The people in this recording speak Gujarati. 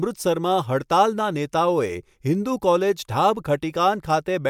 અમૃતસરમાં હડતાલના નેતાઓએ હિંદુ કોલેજ ઢાબ ખટીકાન ખાતે